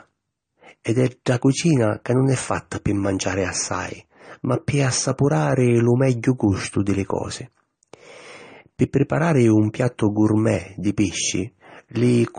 ed è dda cucina ca nun è fatta pi manciari assai ma pi assapurari lu megghiu gustu di li cosi. Pi priparari un piattu Gourmet di pisci, li